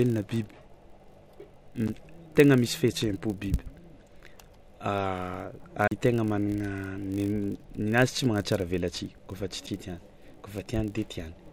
biby… Taina misy fihetsem-po biby taigna managna- nihinazy tsy magnatsaravelatsihy koa afa tsy tsy tiany, koa afa tiany de tiany.